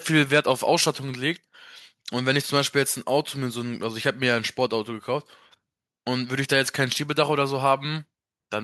viel Wert auf Ausstattung legt. Und wenn ich zum Beispiel jetzt ein Auto mit so einem, also ich habe mir ja ein Sportauto gekauft und würde ich da jetzt kein Schiebedach oder so haben, dann